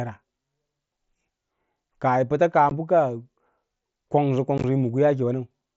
ra. Kaah yi pətə kaa bəka kongsə kongsə yi mudkə yaake we nəu